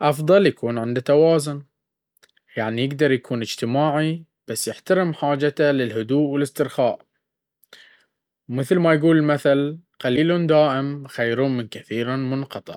أفضل يكون عنده توازن، يعني يقدر يكون اجتماعي بس يحترم حاجته للهدوء والاسترخاء ومثل ما يقول المثل قليل دائم خير من كثير منقطع.